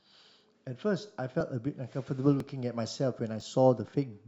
at first I felt a bit uncomfortable looking at myself when I saw the fake